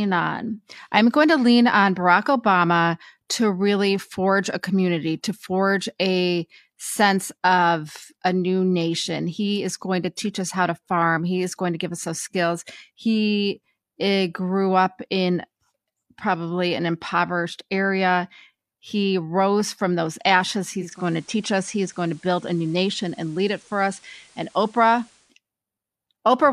on. I'm going to lean on Barack Obama to really forge a community, to forge a sense of a new nation. He is going to teach us how to farm. He is going to give us those skills. He uh, grew up in probably an impoverished area. He rose from those ashes. He's going to teach us. He's going to build a new nation and lead it for us. And Oprah, Oprah